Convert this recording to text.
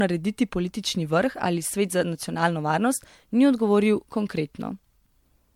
narediti politični vrh ali svet za nacionalno varnost, ni odgovoril konkretno.